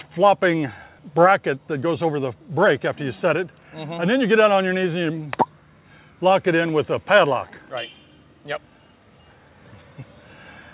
flopping bracket that goes over the brake after you set it. Mm -hmm. And then you get down on your knees and you lock it in with a padlock. Right, yep.